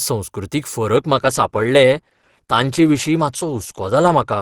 संस्कृतीक फरक म्हाका सांपडटले तांचेविशीं मातसो हुसको जाला म्हाका.